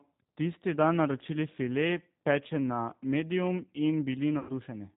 tisti dan naročili file, pečen na medium, in bili navdušeni.